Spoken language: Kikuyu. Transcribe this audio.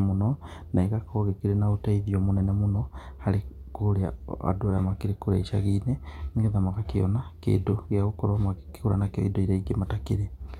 mũno na igakorwo gĩkĩrĩ na ũteithio mũno harĩ kũrĩa andũ aya makĩrĩ kũrĩa icagi-inĩ, nĩgetha magakĩona kĩndũ gĩa gũkorwo magĩkĩgũra nakĩo indo irĩa ingĩ matakĩrĩ.